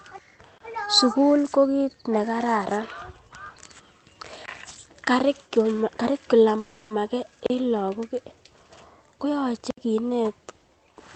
sugul ko kit nekararan. curriculum age en lagok ko yoche kinet